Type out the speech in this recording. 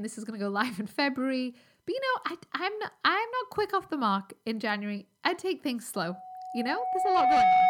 This is going to go live in February, but you know, I, I'm not, I'm not quick off the mark in January. I take things slow. You know, there's a lot going on.